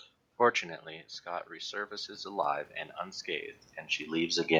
Fortunately, Scott resurfaces alive and unscathed and she leaves again.